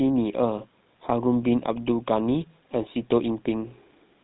Ni Er Harun Bin Abdul Ghani and Sitoh Yih Pin